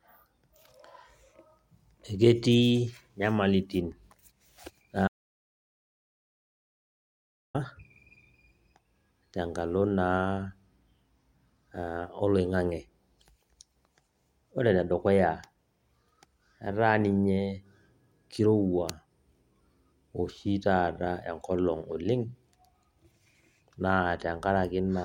Eketii nyamalitin tenkalo naa oloing'ang'e. Ore enedukuya, etaa ninye kirowua oshi taata enkolong oleng, naa tenkaraki